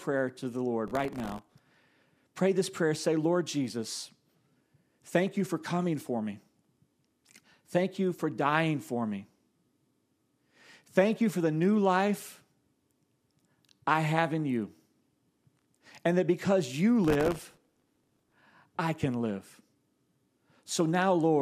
prayer to the Lord right now. Pray this prayer. Say, Lord Jesus, thank you for coming for me. Thank you for dying for me. Thank you for the new life I have in you and that because you live, I can live. So now, Lord,